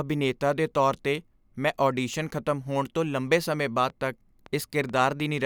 ਅਭਿਨੇਤਾ ਦੇ ਤੌਰ 'ਤੇ, ਮੈਂ ਆਡੀਸ਼ਨ ਖ਼ਤਮ ਹੋਣ ਤੋਂ ਲੰਬੇ ਸਮੇਂ ਬਾਅਦ ਤੱਕ ਇਸ ਕਿਰਦਾਰ ਦੀ